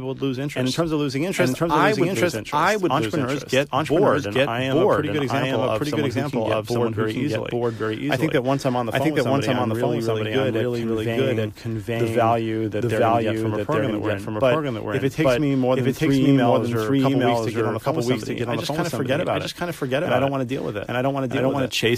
would lose interest. And in terms of losing interest, I would lose interest. Entrepreneurs get bored, and I am a pretty good example of someone who can get bored very easily. I think that once I'm on the phone with somebody, I'm really, really good at conveying the value that they're going to get from a program that we're in. But if it takes me more than three emails or a couple weeks to get on the phone with somebody, I just kind of forget about it and I don't want to deal with it.